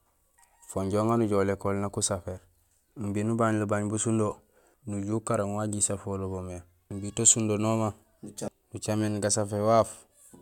fo inja uŋa nujoow lékool nak usafé imbi nubañulobaañ bo sindo nuju ukaraŋul wanji saféwulo bo mé imbi to sundo noma nucaméén gasafé waaf